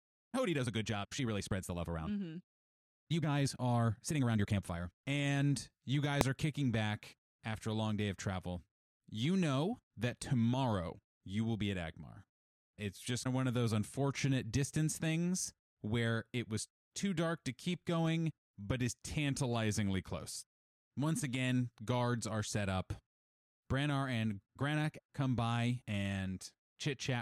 Hody does a good job. She really spreads the love around. Mm-hmm. You guys are sitting around your campfire and you guys are kicking back after a long day of travel. You know that tomorrow you will be at Agmar. It's just one of those unfortunate distance things where it was too dark to keep going, but is tantalizingly close. Once again, guards are set up. Brannar and Granak come by and chit chat